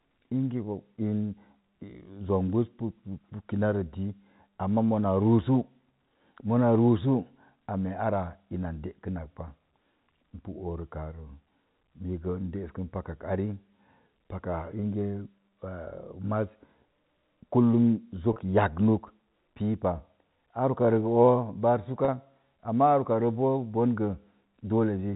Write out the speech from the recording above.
luge bo in zongbəz pu kinaro dii amaa mona ruusu, mona ruusu, a mee ara inan de'kən nak pa. Npu orəkaa rə, miigə n de'eskən pakak ari, paka inge maz zok yagnuk piipa. Ar ukaro gə o̱o̱ baar suka, amaa ar ukaro boo bəngə doole ji